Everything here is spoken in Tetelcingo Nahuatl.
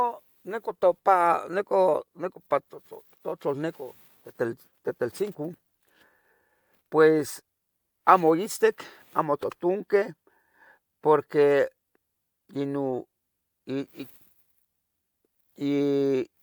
nicu to pa nicu to, totlal Tetel Tetelcingo amo itztic amo tutunqueh porque ino